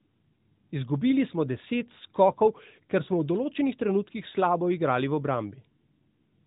Izgubili smo deset skokov, ker smo v določenih trenutkih slabo igrali v obrambi.